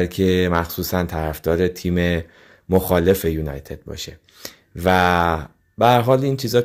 که مخصوصا طرفدار تیم مخالف یونایتد باشه و به حال این چیزا